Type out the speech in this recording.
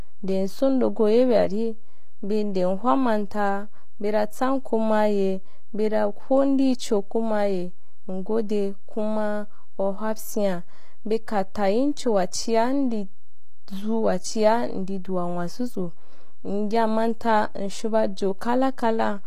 nden so ndo go yo ibe’arī, be ndem hwa manta, be natsam di ko maye, bena hondicho komaye, ngode kuma, wa hwapyin’a, beka tayim cho wachia ndizu wachia ndidu wa awazuzu, m ya manta nshon ba jo kala kala